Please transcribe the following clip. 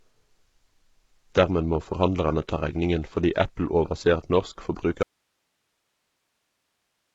Dermed må forhandlerne ta regningen fordi Apple overser norsk forbrukerlov,